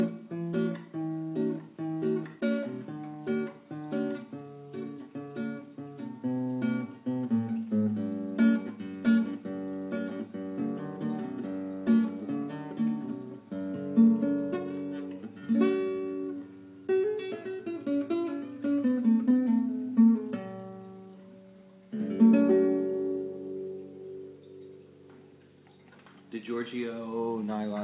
DiGiorgio nylon